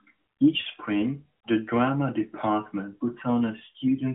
Each spring, the Drama Department puts on a